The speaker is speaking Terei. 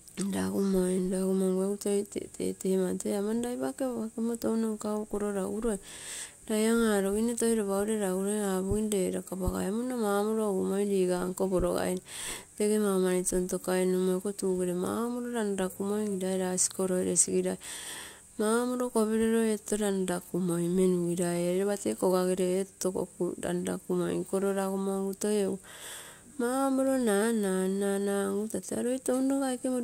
Ragumoim, ragumoim egu toi tetemam, toiamam lai pake apaapakemmo tou nkagu kolo raguroim lai amm aroginne toi lopa nkagu kolo raguroim apogim lei lakapagaimun no mau moliro uumoim liga nko poro gai tege maumani tontokainummo tege iko tuere mau moliro ranrakumoim, egirai rasi kolo eresigai mau moliro kopilopo ee toto ranrakumoim menugirai lopate kogagele ee toto koku ranrakumoim kolo ragumongu egu toi mau moliro nanam, nanamgu tata loi tounoke moliro